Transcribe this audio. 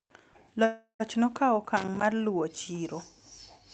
loch nokawo okang' mar luwo chiro